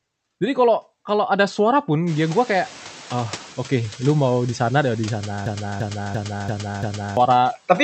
jadi kalau kalau ada suara pun dia ya gue kayak oh oke okay, lu mau di sana deh ya di sana suara tapi